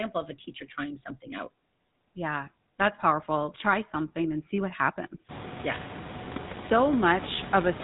of a teacher trying something out. Yeah, that's powerful. Try something and see what happens. Yes. So much of a